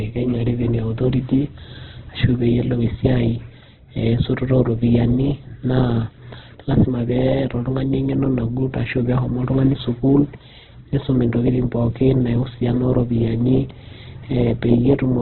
e kenya revenue authority. ashu pee eyiolou esiai esototo ooropiyiani, naa lasima pee eeta oltungani engeno nagut, ashu pee ehomo oltungani sukuul, nisumi intokitin pookin, niusiana oropiyiani, peyie etumoki